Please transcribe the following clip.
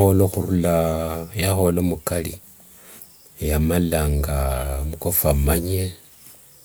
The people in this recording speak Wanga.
nitakhola khurula yakhola mukari yamalanga mukofu amumanye